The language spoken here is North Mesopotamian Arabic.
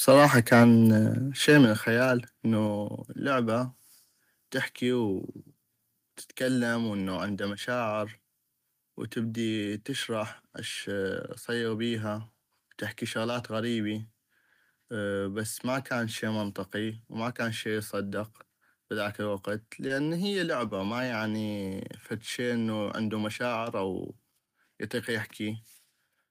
بصراحة كان شي من الخيال انو لعبة تحكي وتتكلم وانو عندا مشاعر وتبدي تشرح اش صيغ بيها تحكي شغلات غريبي بس ما كان شي منطقي وما كان شي يصدق بهذاك الوقت لان هيا لعبة ما يعني فدشي عندو مشاعر او اطيق يحكي.